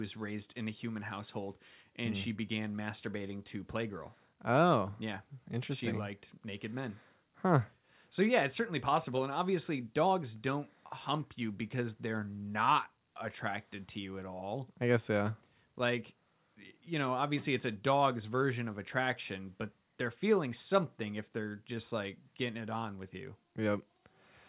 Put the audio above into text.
was raised in a human household, and mm. she began masturbating to Playgirl. Oh, yeah, interesting. She liked naked men. Huh. So yeah, it's certainly possible, and obviously, dogs don't hump you because they're not attracted to you at all. I guess yeah. Like, you know, obviously it's a dog's version of attraction, but they're feeling something if they're just like getting it on with you. Yep.